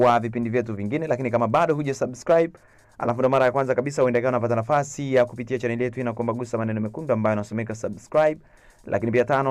wa vipindi vyetu vingine, lakini kama bado huja subscribe alafu ndo mara ya kwanza kabisa uendekana unapata nafasi ya kupitia chaneli yetu na gusa maneno mekundu ambayo yanasomeka subscribe, lakini pia tano